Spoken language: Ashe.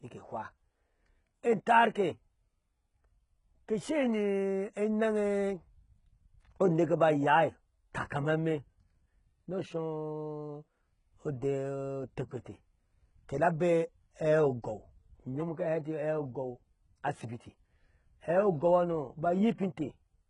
nike hwa. etarke ke sheyir ni eneŋ oneke bik ayai takamame ni oshɔɔ odee otekpete, keni abei aei o ugɔw ka hɛe ɛti aɛi o ugow asibiti, aei o ugowhano abe anyikinte.